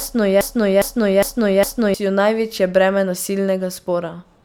Jasno je, nosijo največje breme nasilnega spora.